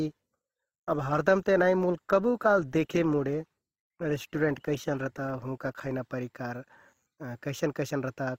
अब हरदम ते नाइ मुल कबुकाल्ह देखे मुडे रेष्‍टुरेन्ट कैसन रहता । हुँका खैना परिकार कैसन कैसन रहता ।